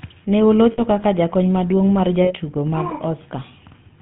Ne olocho kaka jakony maduong` mar jatugo mag Oscar